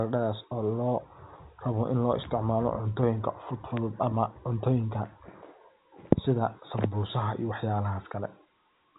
Baradadas oo loo rabo ini lagu istic malo cuntoyinka fudfudhud ama cuntoyinka sidha sambusaha iyo wax yalahas kale.